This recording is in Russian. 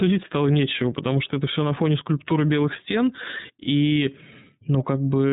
обсудить стало нечего, потому что это все на фоне скульптуры белых стен, и ну, как